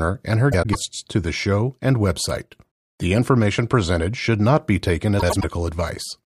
and her guests to the show and website. The information presented should not be taken as medical advice.